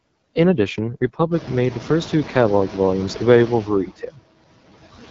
In addition, Republic made the first two catalogue volumes available for retail.